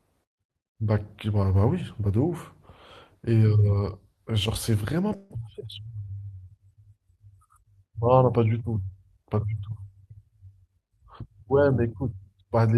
Bah, qui- bah, bah oui, bah de ouf. Et euh, genre, c'est vraiment parfait. Non, non, pas du tout. Pas du tout. Ouais, mais écoute, bah, les